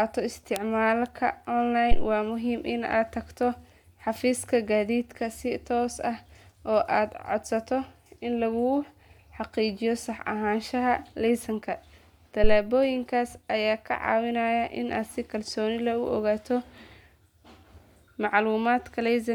isticmaalka online waa muhiim in aad tagto xafiiska gaadiidka si toos ah oo aad codsato in laguu xaqiijiyo sax ahaanshaha laysanka. Tallaabooyinkaas ayaa kaa caawinaya inaad si kalsooni leh u ogaato macluumaadka laysanka